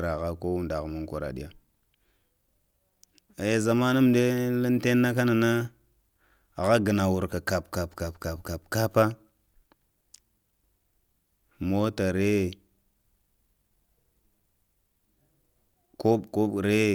ko udgha məŋ kwaraɗe h zama nəŋ mdel lŋtene ka nana ah gənaw wurka kap, kapkap kapa, moto re, kob kob re